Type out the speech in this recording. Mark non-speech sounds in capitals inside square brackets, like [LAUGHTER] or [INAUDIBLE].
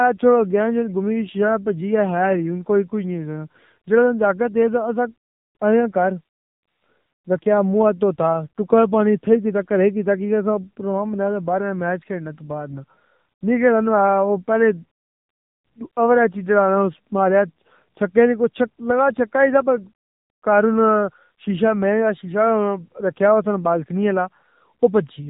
اخیا چھوڑو گیند شیند گمی گی شیشہ وغیرہ پجی گیا خیر ای ہن کوئی کج نی ہوئی سکنا۔ جیڑا جاکت ہیس اساںآۓ آں گھر, موں ہاتھ دھوتا, ٹکّر پانی تھئی کی تہ گھرے کی تکی کہ اساں پروگرام بنایا تہ باراں میچ کھیڈنے توں بعد نہ [UNINTELLIGIBLE] او پہلے اوور اچ ای جیڑا ہے نہ اُس ماریا چھکّے نی کوئی چھک لگا چھکّا ای سہ پر گھر نہ شیشہ میں شیشہ رکھیا ہویا سہ نہ بالکنی آلا او پجی